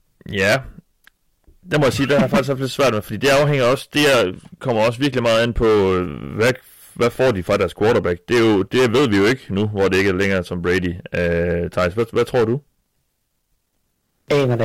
ja, det må jeg sige, det har faktisk haft lidt svært med, fordi det afhænger også, det er, kommer også virkelig meget an på, øh, hvad, hvad får de fra deres quarterback? Det, er jo, det ved vi jo ikke nu, hvor det ikke er længere som Brady. Øh, Thijs, hvad, hvad tror du? Aner det